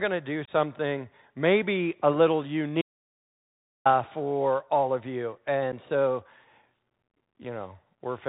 going to do something maybe a little unique uh, for all of you. And so, you know, we're